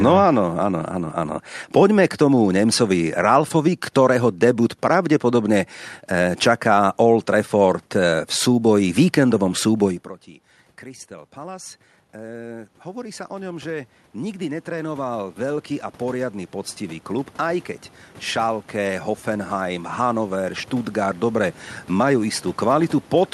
No áno, áno, áno, áno. Poďme k tomu Nemcovi Ralfovi, ktorého debut pravdepodobne eh, čaká Old Trafford eh, v súboji, víkendovom súboji proti Crystal Palace. E, hovorí sa o ňom, že nikdy Nikdy netrénoval veľký a poriadny poctivý klub, aj keď Schalke, Hoffenheim, Hanover, Stuttgart, dobre, majú istú kvalitu, potom